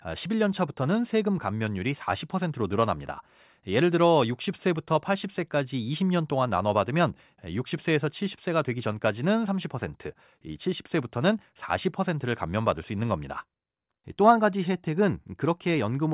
11년 아, 차부터는 세금 감면율이 40%로 늘어납니다. 예를 들어 60세부터 80세까지 20년 동안 나눠 받으면 60세에서 70세가 되기 전까지는 30%, 70세부터는 40%를 감면받을 수 있는 겁니다. 또 한 가지 혜택은 그렇게 연금으로